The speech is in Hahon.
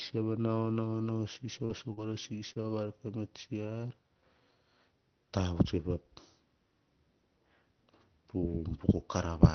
u nou, sisiava kora tsiar tavuts bi pa kara